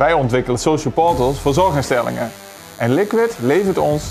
Wij ontwikkelen social portals voor zorginstellingen. En Liquid levert ons